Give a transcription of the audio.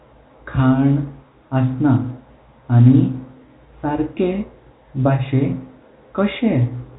खान आसना आनी सर्के बासिन कशे